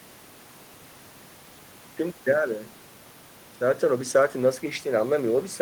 Çünkü abi zaten o bir saatin nasıl geçtiğini anlamıyor. O bir